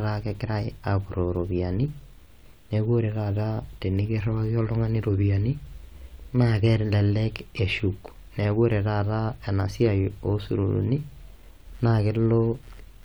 etaa kegirae apurroo iropiyiani neku ore taata tenikirriwaki oltung'ani iropiyiani naa kelelek eshuk neku ore taata ena siai osururuni naa kelo